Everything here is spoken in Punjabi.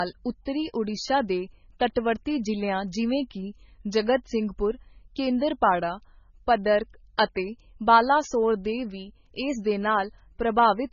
ਉੱਤਰੀ ਓਡੀਸ਼ਾ ਦੇ ਤਟਵਰਤੀ ਜ਼ਿਲ੍ਹਿਆਂ ਜਿਵੇਂ ਕਿ ਜਗਤਸਿੰਘਪੁਰ, ਕੇਂਦਰਪਾੜਾ, ਭਦਰਕ ਅਤੇ ਬਾਲਾਸੋਰ ਦੇ ਵੀ ਇਸ ਦੇ ਨਾਲ ਪ੍ਰਭਾਵਿਤ